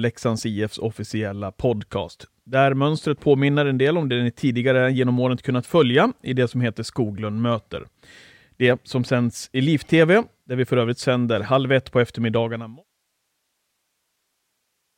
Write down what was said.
Leksands IFs officiella podcast, där mönstret påminner en del om det ni tidigare genom åren kunnat följa i det som heter Skoglund möter. Det som sänds i LIF-TV, där vi för övrigt sänder halv ett på eftermiddagarna måndag, onsdag och fredag varje vecka.